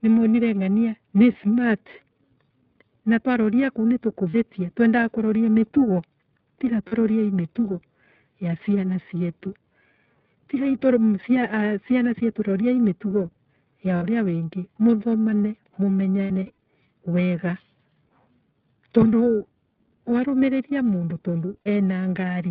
nimonire ngania ni smart na twaroria kuu. Nitukuvitia twendaga kuroria mitugo. Tigai turoririei mitugo ya ciana cietu. Tigai turu Ciana ciana cietu roriai mitugo ya uria wingi. Muthomane mumenyane wega. Tondu warumiriria mundu tondu ena ngari